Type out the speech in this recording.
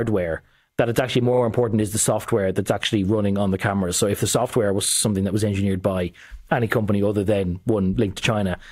hardware, that it's actually more important is the software that's actually running on the cameras. So if the software was something that was engineered by any company other than one linked to China,